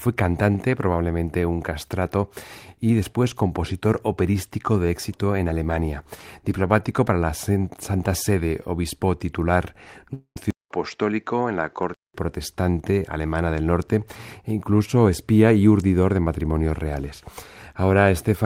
Fue cantante, probablemente un castrato, y después compositor operístico de éxito en Alemania. Diplomático para la Santa Sede, obispo titular, nuncio apostólico en la corte protestante alemana del norte, e incluso espía y urdidor de matrimonios reales. Ahora Stephanie